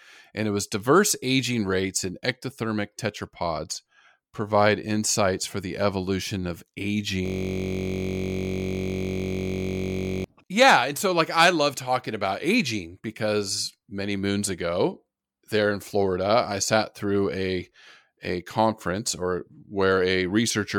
and it was diverse aging rates in ectothermic tetrapods provide insights for the evolution of aging Yeah. And so, like, I love talking about aging because many moons ago, there in Florida, I sat through a a conference or where a researcher